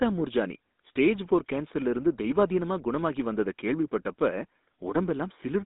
Moorjani stage four கேன்சர்ல இருந்து தெய்வாதீனமா குணமாகி வந்தத கேள்விப்பட்டப்ப உடம்பெல்லாம்